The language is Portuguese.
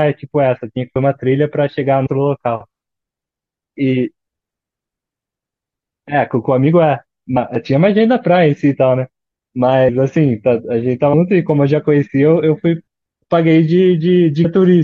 tipo essa, tinha que uma trilha para chegar outro local. E, é, com, com o amigo é, mas tinha mais gente da praia em si e tal, né? Mas, assim, tá- a gente tava junto e como eu já conhecia, eu, eu fui paguei de, de, de turístico,